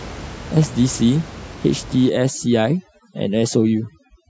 S D C H T S C I and S O U